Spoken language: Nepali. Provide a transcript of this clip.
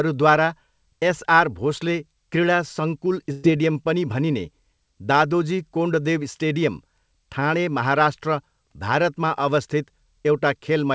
स्रोतहरूद्वारा एसआर भोस्ले क्रीडा सङ्कुल स्टेडियम पनि भनिने दादोजी कोन्डदेव स्टेडियम, ठाणे, महाराष्ट्र, भारतमा अवस्थित एउटा खेल